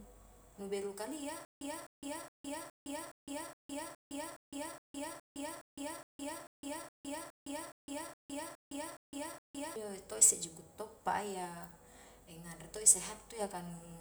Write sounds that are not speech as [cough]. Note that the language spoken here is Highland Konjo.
[hesitation] nu beru kalia, to isse juku toppa a iyya, [hesitation] nganre to isse hattu ya kanu